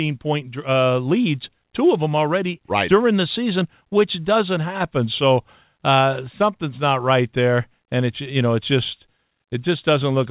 point uh, leads, two of them already right. during the season, which doesn't happen. So uh, something's not right there, and it's you know it's just it just doesn't look